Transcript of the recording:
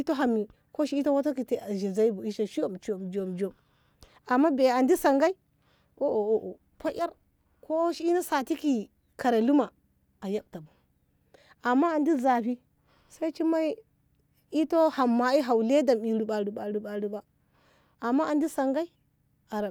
ito ham'e ko shi iko woto ki te a ishe zei bu shobjobjob amma bei andi sange oh oh fa'er ko shi ina sati ki kare miya a yabta bu amma andi zafi sai shi moi ito ham ma'e hawo leda ma'i ruba ruba ruba amma andi sange a